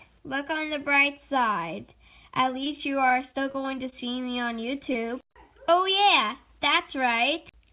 look on the bright side. At least you are still going to see me on YouTube. Oh yeah, that's right.